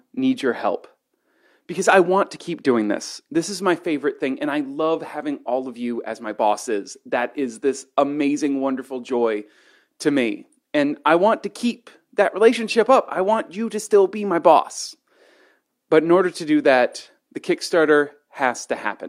need your help because I want to keep doing this. This is my favorite thing, and I love having all of you as my bosses. That is this amazing, wonderful joy to me. And I want to keep that relationship up. I want you to still be my boss. But in order to do that, the Kickstarter has to happen.